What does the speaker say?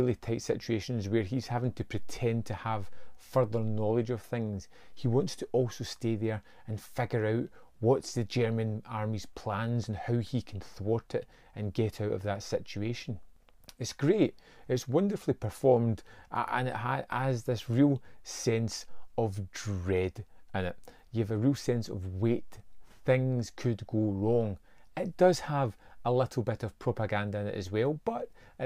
really tight situations where he's having to pretend to have further knowledge of things. He wants to also stay there and figure out what's the German army's plans and how he can thwart it and get out of that situation. It's great, it's wonderfully performed, and it has this real sense of dread in it you have a real sense of weight. Things could go wrong. It does have a little bit of propaganda in it as well, but at